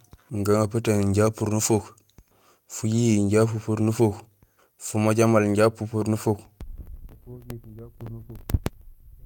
gagaputung inja pupur nufuk, fujihi inja pupur nufuk, fumoja maal inja pupur nufuk, épogiit inja pupur nufuk.